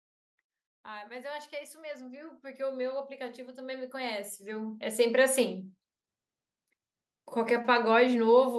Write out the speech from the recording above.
Ai, mas eu acho que é isso mesmo, viu? Porque o meu aplicativo também me conhece, viu? É sempre assim. Qualquer pagode novo,